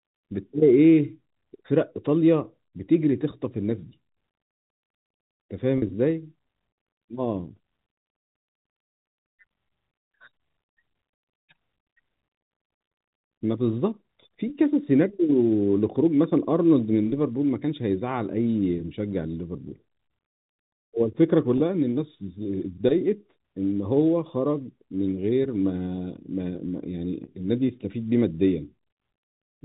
بتلاقي ايه فرق ايطاليا بتجري تخطف الناس دي انت فاهم ازاي؟ اه ما بالظبط في كذا سيناريو لخروج مثلا ارنولد من ليفربول ما كانش هيزعل اي مشجع لليفربول هو الفكره كلها ان الناس اتضايقت ان هو خرج من غير ما, ما, ما يعني النادي يستفيد بيه ماديا